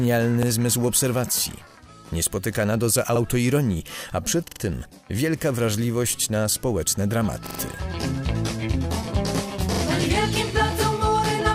Genialny zmysł obserwacji – niespotykana doza autoironii, a przy tym wielka wrażliwość na społeczne dramaty.